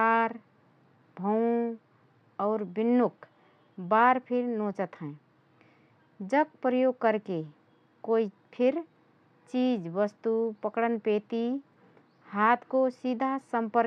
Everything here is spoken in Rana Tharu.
बार, भौँ और बिन्नोक बार फिर नोँचत हएँ । जक प्रयोग करके कोइ फिर चिझ वस्तु पकड़नपेति हातको सिधा सम्पर्क